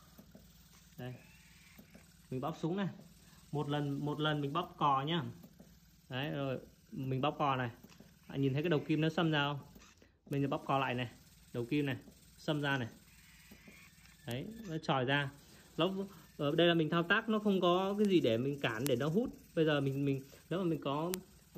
đây mình bóp súng này một lần một lần mình bóp cò nhá đấy rồi mình bóp cò này bạn nhìn thấy cái đầu kim nó xâm ra không mình bóc co lại này đầu kim này xâm ra này đấy nó tròi ra nó ở ờ, đây là mình thao tác nó không có cái gì để mình cản để nó hút bây giờ mình mình nếu mà mình có